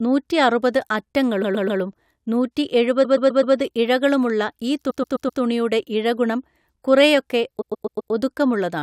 നൂറ്റിഅറുപത് അറ്റങ്ങളും നൂറ്റിഎഴുപത് ഇഴകളുമുള്ള ഈ തുണിയുടെ ഇഴഗുണം കുറെയൊക്കെ ഒതുക്കമുള്ളതാണ്.